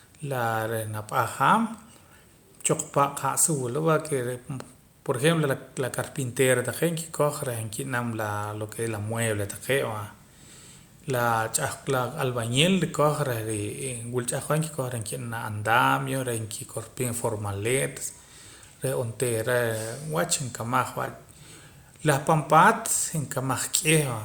la reh nap'ajaam choqpa' qa'sa wula va ke por ejemplo la karpinteera taqee' nkikoj reh nkinam lo ke es la muebles taqee' va la cha'hqon la albañil rikoj reh rii wila ch'ahqon reh nikb'anam andamio reh nkikorpiim formaleta reh onteera wach nkamaj reh pan paat nkamaj k'ih va